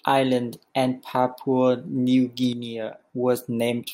Island of Papua New Guinea was named